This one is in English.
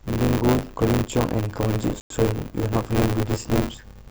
Vivien Goh Colin Cheong and Kanwaljit Soin YOU Are not familiar with These Names